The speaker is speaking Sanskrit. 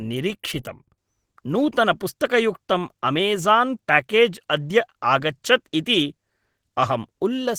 निरीक्षितं, नूतनपुस्तकयुक्तं अमेज़ान् प्याकेज् अद्य आगच्छत् इति अहम्